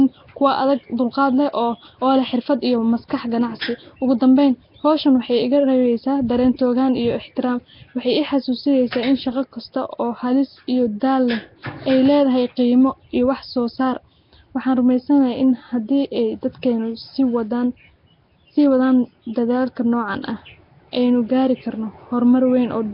kuuwa adaag dulqaad leeh oo leeh xirfaad iyo maskaax ganaacsi ogu dambeyn howshaan waxey iguu reweysaa daaren todaan iyo ixtiiram waxey ii xasusineysaa iin shaqaa kastoo oo haliis iyo daal eey ledahay qiimo iyo wax soo sar. waan rumeysaan yahaay hadii eey daadkena sii wadaan sii wadaan dadaalka nocaan aah eynuu gaari gaaro hormaar weyn oo